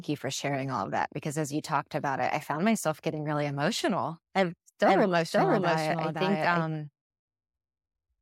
you for sharing all of that because as you talked about it, I found myself getting really emotional. I'm still emotional about it. I think, um,